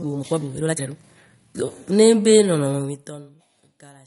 ɖu o, me kpɔ ɖu o eɖo la dzre ɖo. Ne nyi be nɔnɔme nyuitɔ nu ega le